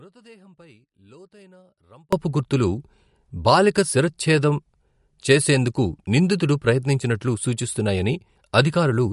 రంపపు గుర్తులు బాలిక శిరచ్ఛేదం చేసేందుకు నిందితుడు ప్రయత్నించినట్లు సూచిస్తున్నాయని అధికారులు